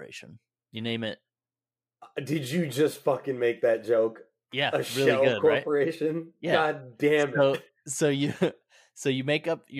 corporation. You name it. Uh, did you just fucking make that joke? Yeah, a really shell good, corporation. Right? Yeah. God damn so, it. So you, so you make up your